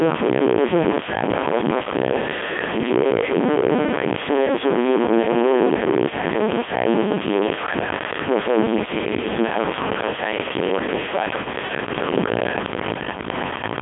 nŋa a fo ňaamiŋ nsilanta saa la le ko parisiko niŋ i ye, nŋa ekisiperiyansoo wiiwuru le. Moo naani ňiŋ saatee to saa ye minnu kiŋ i faata; doolu faŋo bi jee i la laaraŋo faŋo kaŋ saa ye i kiŋ wo le to i faata. Donku,ň ŋ.